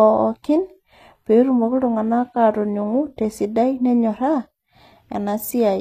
pookin petumoki iltung'ana atoningu tee sidai nenyoraa ena siai